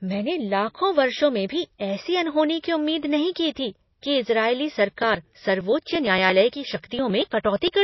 मैंने लाखों वर्षों में भी ऐसी अनहोनी की उम्मीद नहीं की थी कि इजरायली सरकार सर्वोच्च न्यायालय की शक्तियों में कटौती कर